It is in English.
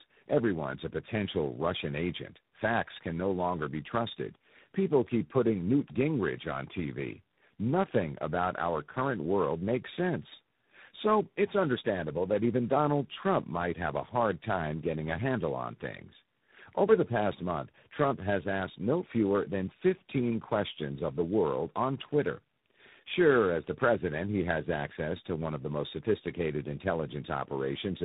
Everyone's a potential Russian agent. Facts can no longer be trusted. People keep putting Newt Gingrich on TV. Nothing about our current world makes sense. So it's understandable that even Donald Trump might have a hard time getting a handle on things. Over the past month, Trump has asked no fewer than 15 questions of the world on Twitter. Sure, as the president, he has access to one of the most sophisticated intelligence operations